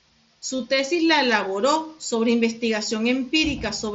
Su tesis la elaboró sobre investigación empírica sobre